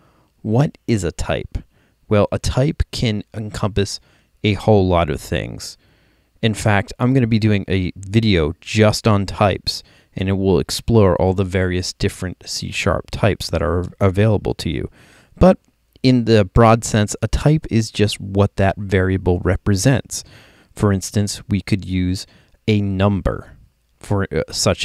What is a type? Well, a type can encompass a whole lot of things. In fact, I'm going to be doing a video just on types, and it will explore all the various different C sharp types that are available to you. But in the broad sense, a type is just what that variable represents. For instance, we could use a number for uh, such